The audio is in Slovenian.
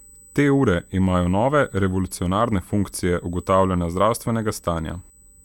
Te ure imajo nove, revolucionarne funkcije ugotavljanja zdravstvenega stanja.